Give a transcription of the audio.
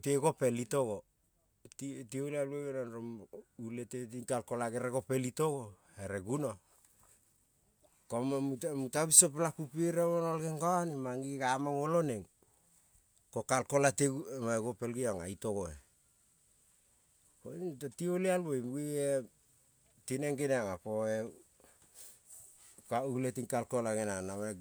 gopel itogo ti olial mue ne genion rong ule te kere ting kalkola go pel itogo ere guno ko muta biso pela ka perebe monol perebe gengone na mon oionen ko kalkola te gopel geon itogo e tong ti nenone olial moi paule ting kalkola nange